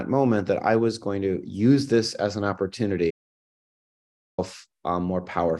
moment that i was going to use this as an opportunity myself um, more powerful